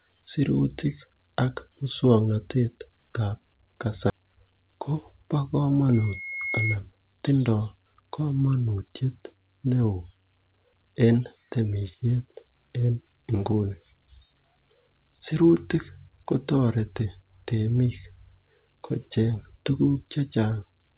sirutik ak muswong'natetab kasari ko bo kamanut anan tindoi kamanutiyet ne oo en temishet en nguni sirutik kotoreti temik kocheng' tukukuk chechang'